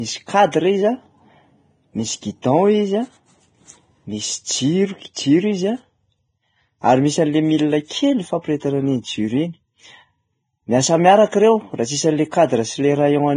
misy cadre izy a, misy guidon izy a, misy jir- jiro izy a, ary misy an'le milina kely fampirehetana an'iny jiro iny. Miasa miaraka ireo raha tsisy an'le cadre kely sy le rayon-any